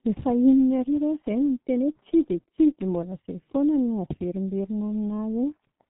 Efa in'arivo aho izay no niteny hoe tsia dia tsia dia mbola izay foana no haverimberina aminà eo